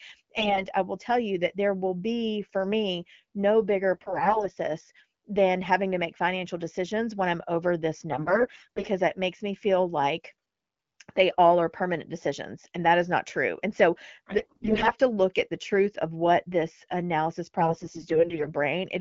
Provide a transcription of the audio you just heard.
And I will tell you that there will be for me no bigger paralysis than having to make financial decisions when I'm over this number because that makes me feel like they all are permanent decisions and that is not true and so right. the, you have to look at the truth of what this analysis paralysis is doing to your brain it